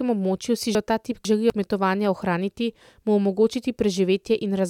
območju si želijo ta tip kmetovanja ohraniti, mu omogočiti preživetje in